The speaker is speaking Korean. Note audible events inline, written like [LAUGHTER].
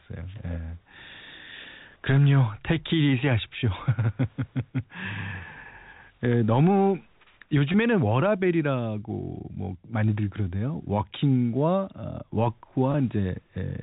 예. 그럼요. Take it easy 하십시오. [LAUGHS] 예, 너무 요즘에는 워라벨이라고 뭐 많이들 그러대요. 워킹과 어, 워크와 이제 에,